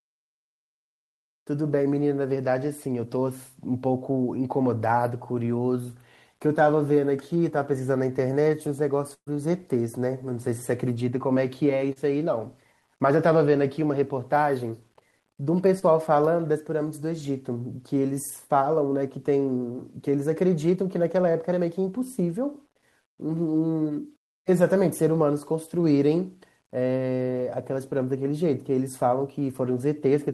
Tudo bem, menina. Na verdade, assim, eu tô s- um pouco incomodado, curioso, que eu tava vendo aqui, tava pesquisando na internet uns negócios sobre os ETs, né? Eu Não sei se você acredita como é que é isso aí, não. Mas eu tava vendo aqui uma reportagem de um pessoal falando das pirâmides do Egito, que eles falam, né, que tem, que eles acreditam que naquela época era meio que impossível Uhum. Exatamente, seres humanos construírem eh, aquelas pirâmides daquele jeito, que eles falam que foram os ETs que